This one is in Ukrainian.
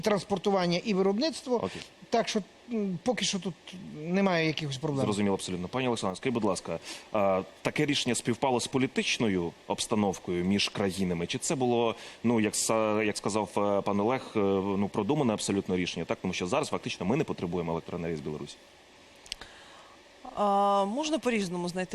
транспортування, і виробництво. Так що поки що тут немає якихось проблем. Зрозуміло абсолютно. Пані Олександр, скажіть, будь ласка, таке рішення співпало з політичною обстановкою між країнами? Чи це було, ну як сказав е, пан Олег, е, ну продумане абсолютно рішення? Так, тому що зараз фактично ми не потребуємо електроенергії з Білорусі. Можна по різному знайти